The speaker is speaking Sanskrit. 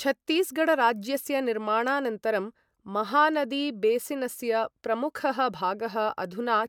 छत्तीसगढराज्यस्य निर्माणानन्तरं महानदीबेसिनस्य प्रमुखः भागः अधुना